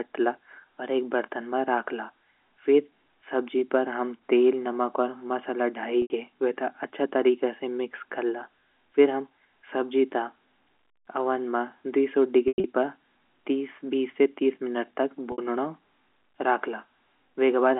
ची वेता ध्वोला वेगा बाद वेगा छोटा छोटा टुकड़ा कल्ला फिर योक पैन म तेल गरम कल्ला और वेमा हम प्याज़ और अदरक लहसुन पेस्ट डाला फिर वेगा बाद हम चिकन और मसाला डाला फिर यूँ त अच्छा तरीक़ा से मिक्स कल्ला वेगा बाद पंद्रा से बीस मिनट तक यूँ त पकोंला वेगा बाद